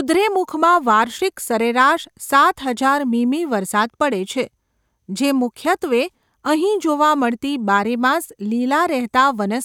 કુદ્રેમુખમાં વાર્ષિક સરેરાશ સાત હજાર મીમી વરસાદ પડે છે, જે મુખ્યત્વે અહીં જોવા મળતી બારે માસ લીલા રહેતા